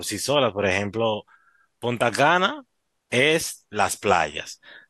sí solas. Por ejemplo, Punta Cana es las playas.